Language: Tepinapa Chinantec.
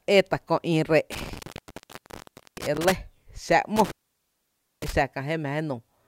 étá’ köö mï rree’ xⱥⱥ’ xa kää jé mⱥ jé nuu